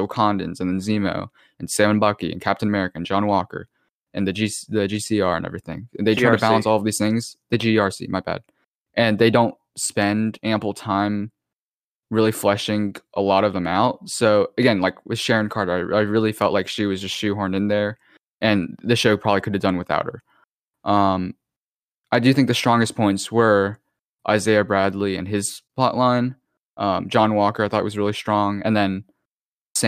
the Wakandans and then Zemo and Sam and Bucky and Captain America and John Walker and the G the GCR and everything. And they GRC. try to balance all of these things. The GRC, my bad. And they don't spend ample time really fleshing a lot of them out. So again, like with Sharon Carter, I, I really felt like she was just shoehorned in there, and the show probably could have done without her. Um, I do think the strongest points were Isaiah Bradley and his plotline. Um, John Walker, I thought was really strong, and then